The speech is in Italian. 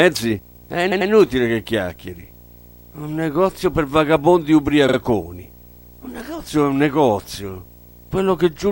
mezzi è inutile che chiacchieri. Un negozio per vagabondi ubriaconi. Un negozio è un negozio. Quello che Giulio